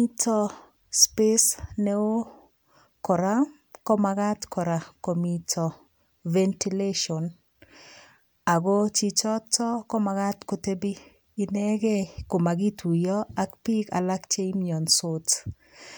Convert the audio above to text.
komito space ne oo, kora komakat kora komito ventilation, ako chichoto komakat kotebi inegei komakituiyo ak piik alak che imiansot,